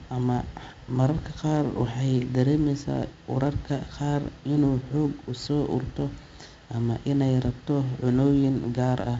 ama xanuuna. Mararka qaar waxay dareemaysaa urarka qaar inuu xoog u soo urto ama inay rabto cunnooyin gaar ah.